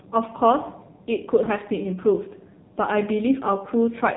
of course it could have been improved but I believe our crew tried